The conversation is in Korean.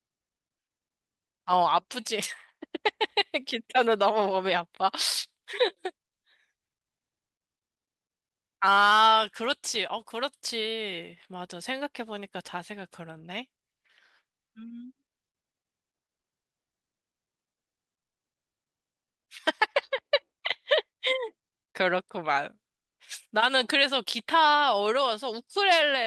어, 아프지. 기타는 너무 몸이 아파. 아, 그렇지. 어, 그렇지. 맞아. 생각해보니까 자세가 그렇네. 음. 그렇구만. 나는 그래서 기타 어려워서 우쿨렐레